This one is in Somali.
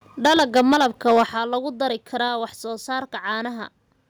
Dalagga malabka waxaa lagu dari karaa wax soo saarka caanaha.